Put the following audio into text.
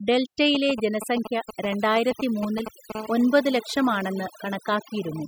ഡെൽറ്റയിലെ ജനസംഖ്യ രണ്ടായിരത്തിമൂന്നില്‍ ഒന്‍പതുലക്ഷം ആണെന്ന് കണക്കാക്കിയിരുന്നു.